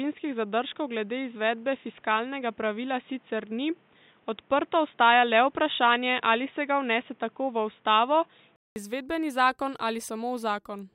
vsebinskih zadržkov glede izvedbe fiskalnega pravila sicer ni, odprto ostaja le vprašanje, ali se ga vnese tako v ustavo in izvedbeni zakon ali samo v zakon.